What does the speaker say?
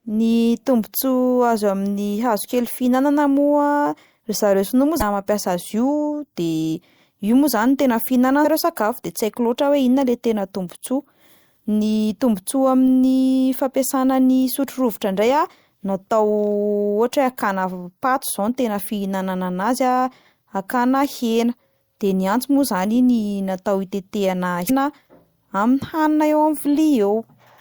Ny tombontsoa azo amin'ny hazokely fihinana moa, ry zareo sinoa moa tena mampiasa azy io, de io moa zany no tena fihinanan'zareo sakafo de tsy haiko loatra hoe inona le tena tombontsoa, ny tombontsoa amin'ny fampiasana ny sotrorovitra indray a, natao ohatra hoe hakana paty zao no tena fihinanana anazy a, hakana hena, de ny antsy moa zany iny natao hitetehana hena amin'ny hanina eo amin'ny vilia eo.